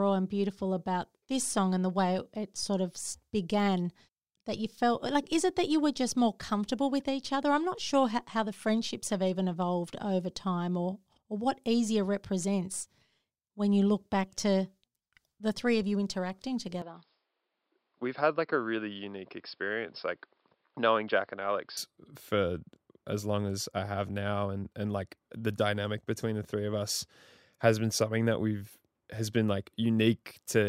raw and beautiful about this song and the way it sort of began that you felt like is it that you were just more comfortable with each other i'm not sure how, how the friendships have even evolved over time or or what easier represents when you look back to the three of you interacting together we've had like a really unique experience, like knowing Jack and Alex for as long as I have now, and and like the dynamic between the three of us has been something that we've has been like unique to